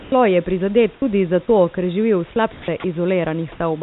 sloj je prizadet tudi zato, ker živi v slabše izoliranih stavbah.